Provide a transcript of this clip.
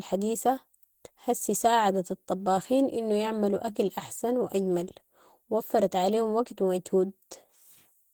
الحديثه هسي ساعدت الطباخين انو يعملو اكل احسن و اجمل و وفرت عليهم وقت و مجهود.